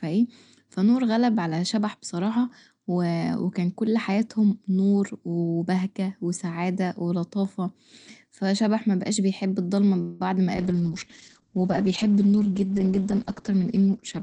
ايه فنور غلب علي شبح بصراحه وكان كل حياتهم نور وبهجة وسعاده ولطافة فشبح مبقاش بيحب الضلمه بعد ما قابل نور وبقي بيحب النور جدا جدا اكتر من انه